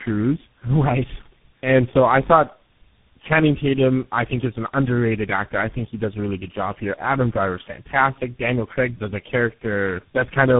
Cruise. Right. And so I thought Channing Tatum, I think, is an underrated actor. I think he does a really good job here. Adam Driver's fantastic. Daniel Craig does a character that's kind of